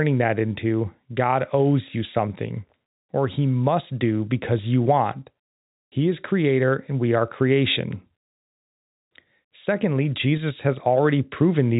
that into God owes you something, or He must do because you want. He is creator and we are creation. Secondly, Jesus has already proven these